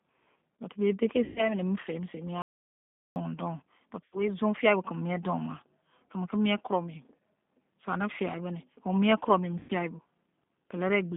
but me beke me fe me se m don, don but izon fiai keme miem don ghan keme ke miem kru mo emi so ame fiai bo ne o mien keu mo mi fiai bo pele de egberi